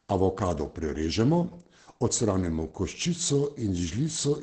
Avokado prerežemo, odstranimo koščico in z žlico